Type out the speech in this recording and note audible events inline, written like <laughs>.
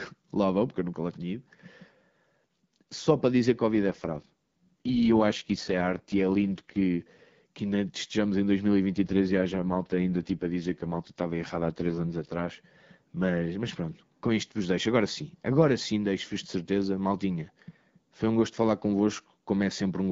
<laughs> lá vão, porque eu nunca lá tinha ido, só para dizer que a Covid é fraude. E eu acho que isso é arte e é lindo que, que ainda estejamos em 2023 e haja malta ainda tipo a dizer que a malta estava errada há 3 anos atrás. Mas, mas pronto, com isto vos deixo. Agora sim, agora sim deixo-vos de certeza, maltinha. Foi um gosto falar convosco, como é sempre um